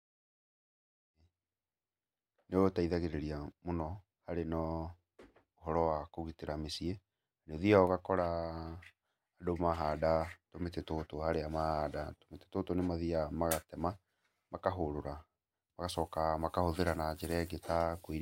ũndũ nĩ ũrĩ, nĩ ũgũteithagĩrĩria mũno harĩ ũhoro wa kũgitĩra mũciĩ nĩ ũthiaga ũgakora andũ mahanda tũmĩtĩ tũtũ harĩa mahanda, tũmĩtĩ tũtũ nĩmathiaga magatũtema, makahũrũra magacoka makahũthĩra ta njĩra ya kũiriga